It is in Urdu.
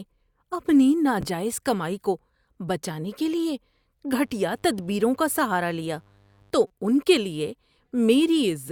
اپنی ناجائز کمائی کو بچانے کے لیے گھٹیا تدبیروں کا سہارا لیا تو ان کے لیے میری